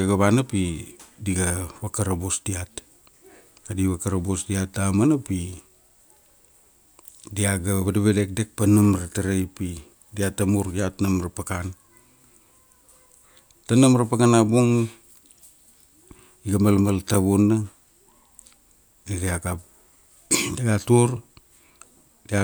diaga vana pi, di ga vakarabus diat. Di vakarabus diat diamana pi, diaga vadvadekdek pa nam ra tarai upi, diata mur iat nam ra pakana. Tanam ra pakana bung, iga malmal tavuna, ni diaga tur, dia